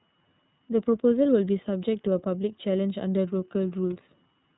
the proposal will be subject to a public challenge under local rules